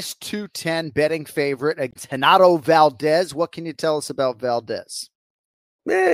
210 betting favorite against Renato Valdez. What can you tell us about Valdez? Yeah,